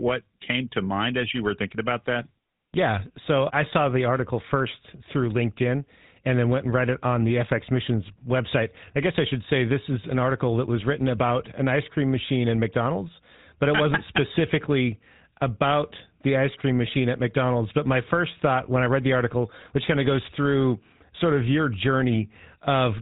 what came to mind as you were thinking about that? Yeah. So I saw the article first through LinkedIn and then went and read it on the FX Missions website. I guess I should say this is an article that was written about an ice cream machine in McDonald's, but it wasn't specifically about the ice cream machine at McDonald's. But my first thought when I read the article, which kind of goes through sort of your journey of